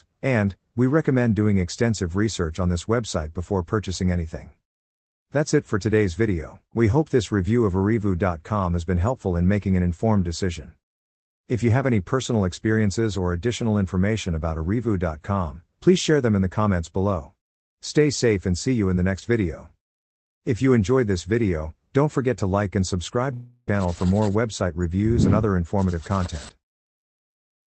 and, we recommend doing extensive research on this website before purchasing anything. That's it for today's video. We hope this review of Arevoo.com has been helpful in making an informed decision. If you have any personal experiences or additional information about Arevoo.com, please share them in the comments below. Stay safe and see you in the next video. If you enjoyed this video, don't forget to like and subscribe channel for more website reviews and other informative content.